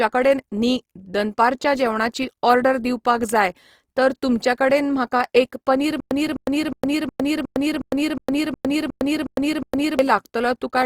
कडेन न्ही दनपारच्या जेवणाची ऑडर दिवपाक जाय तर तुमच्या कडेन म्हाका एक पनीर लागतलो तुका